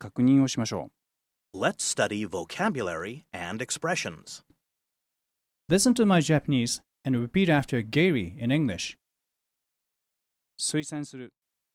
確認をしましょう Let's study vocabulary and expressions Listen to my Japanese and repeat after Gary in English 推薦する